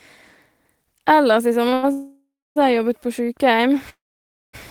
Ellers i sommer så har jeg jobbet på sjukeheim,